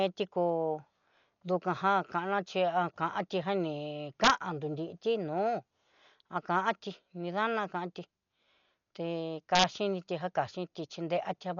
xhimetiko, dukan ngan kana xhi nti nii kán ndudití no'ó akanti ndina kantí, té kaxhiniti akaxhiniti xhi nré avaxhi